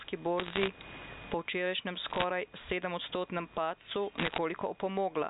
borzi, po včerajšnjem skoraj sedemodstotnem padcu, nekoliko opomogla.